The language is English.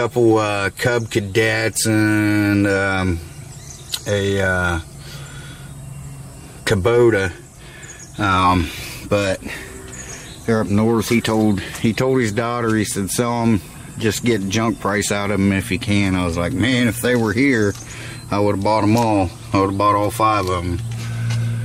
couple uh, cub cadets and um, a uh, kubota um, but they're up north he told he told his daughter he said sell them just get junk price out of them if you can i was like man if they were here i would have bought them all i would have bought all five of them